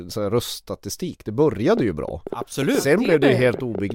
sån här röststatistik. Det började ju bra. Absolut. Sen det blev det ju helt obegripligt.